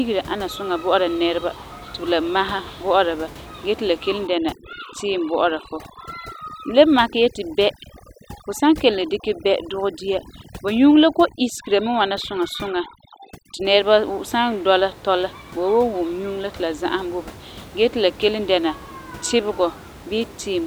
isegera suŋa suŋa bɔ'ɔra nɛreba ti la maha bɔ'ɔra ba gee ti la kelum dɛna tiim bɔ'ɔra fu. N le makɛ yeti bɛa, fu san kelum dikɛ bɛa dugɛ dia, bu nyuuŋo la kɔ'ɔm isegera mɛ ŋwana suŋa suŋa ti nɛreba san dɔla tɔla, ba wan wum nyuuŋo la ti la za'asum bo ba gee ti la kelum dɛna tibegɔ bii tiim